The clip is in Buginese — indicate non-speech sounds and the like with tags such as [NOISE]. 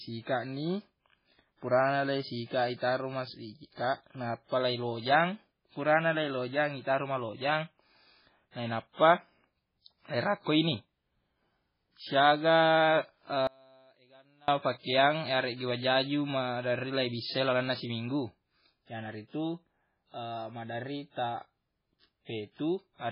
leisikaq ni furana leisikaq itaro masikaq nappa leilojang furana leilojang itaro malojang nainappa leirakko ni siaga fakeang yareggi wajaju maderri leibissai lalenna siminggu yanaritu [HESITATION] maderri ta fetu